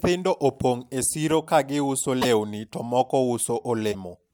nyithindo opong' e siro ka giuso lewni to moko uso olemo